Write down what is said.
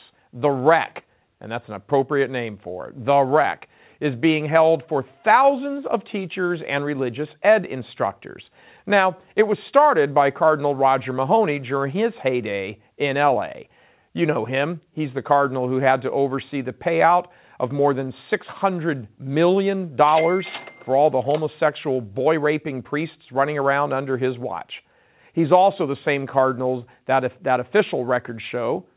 the REC, and that's an appropriate name for it, the REC, is being held for thousands of teachers and religious ed instructors. Now, it was started by Cardinal Roger Mahony during his heyday in LA. You know him. He's the cardinal who had to oversee the payout of more than $600 million for all the homosexual boy raping priests running around under his watch. He's also the same cardinals that, if, that official records show